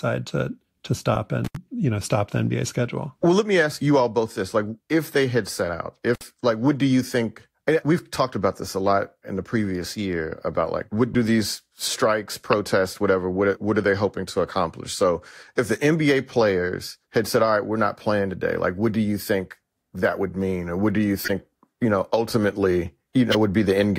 decide to to stop and you know stop the NBA schedule. Well, let me ask you all both this: like, if they had set out, if like, what do you think? And we've talked about this a lot in the previous year about like, what do these strikes, protests, whatever, what what are they hoping to accomplish? So, if the NBA players had said, "All right, we're not playing today," like, what do you think that would mean, or what do you think you know ultimately you know would be the end